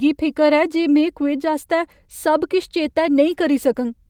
फिकर ऐ जे में क्विज आस्तै सब किश चेतै नेईं करी सकङ।